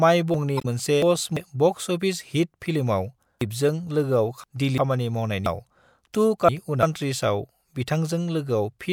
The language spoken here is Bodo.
'माई बस' मुंनि मोनसे बक्स अफिस हिट फिल्मआव दिलीपजों लोगोआव खामानि मावनायनि उनाव 'टू कंट्रीज' आव बिथांजों लोगोआव